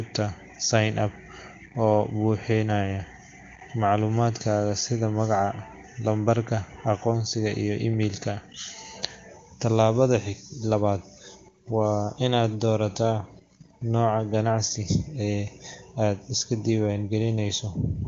qeybta sign up oo buuxinaya macluumaadkaaga sida magaca, lambarka aqoonsiga, iyo emailka. Tallaabada labaad waa inaad doorataa nooca ganacsi ee aad iska diiwaangelinayso,